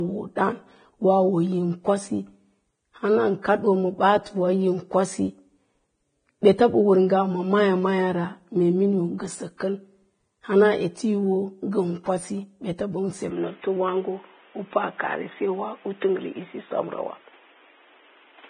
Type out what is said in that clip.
wawi dáán, wawo yin kwasi hanan kadoo ma ɓaatəwa yin kwasi beta ɓə wər ngaa gə mayá mayá ra mee miniu nəsə ran hana ete yi wo ngən kwasi bəta bən se neb to u pa kaarese u langre isi sem rawa.